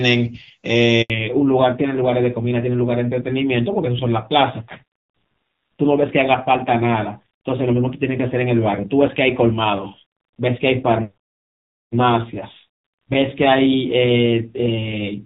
tienen eh, un lugar, tienen lugares de comida, tienen lugares de entretenimiento, porque eso son las plazas. tú no ves que haga falta nada. Entonces, lo mismo tú tienes que hacer en el barrio. Tú ves que hay colmados, ves que hay farmacias, ves que hay eh, eh,